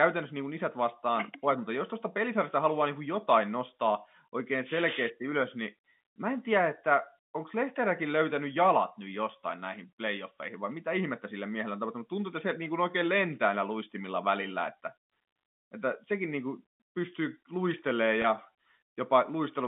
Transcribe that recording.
käytännössä niin kuin isät vastaan pois, mutta jos tuosta pelisarjasta haluaa niin kuin jotain nostaa oikein selkeästi ylös, niin mä en tiedä, että onko Lehteräkin löytänyt jalat nyt jostain näihin playoffeihin vai mitä ihmettä sillä miehellä on tapahtunut. Tuntuu, että se niin kuin oikein lentää luistimilla välillä, että, että sekin niin kuin pystyy luistelemaan ja jopa